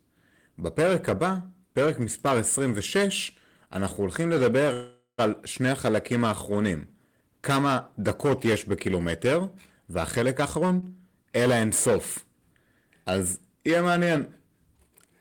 בפרק הבא, פרק מספר 26, אנחנו הולכים לדבר על שני החלקים האחרונים, כמה דקות יש בקילומטר, והחלק האחרון, אל האינסוף. אז יהיה מעניין.